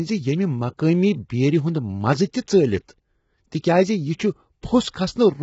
ہنزِ ییٚمہِ مقٲمی بیئرِ ہُند مزٕ تہِ ژٲلِتھ تِکیازِ یہِ چُھ پوژھ كھسنہٕ